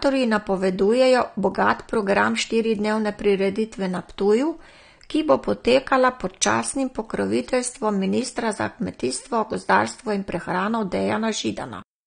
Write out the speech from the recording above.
napovedujejo bogat program štiridnevne prireditve na Ptuju, ki bo potekala pod častnim pokroviteljstvom ministra za kmetijstvo gozdarstvo in prehrano Dejana Židana.